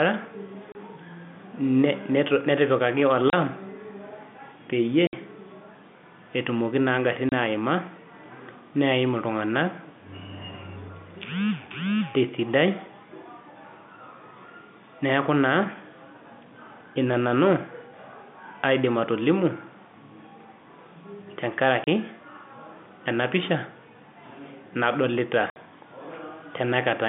netipikaki olaam petumoki ngarin aimaa neim iltunganak esidai neaku ina nanu aidim atolimu tenkaraki enapisha nadolita tanakata